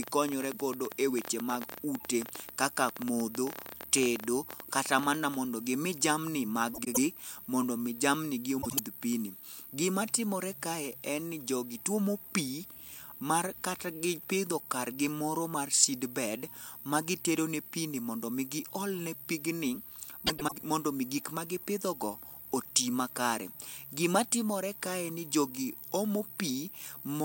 gikonyre godo eweche mag ute kaka modho, tedo, kata mana mondo gimi jamni mag gi mondo mi jamni gi omodh pi ni. Gima timore kae en ni jogi tuomo pi mar kata gipidho kar gi moro mar seed bed magitero negi pig ni mondo mi giol ne mondo mi gik magipidho go oti makare. Gima timore kae ni jogi omo pi